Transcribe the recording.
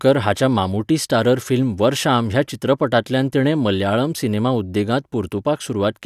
हाच्या Mammootty starrer film Varsham ह्या चित्रपटांतल्यान तिणें मलयाळम सिनेमा उद्देगांत परतूपाक सुरवात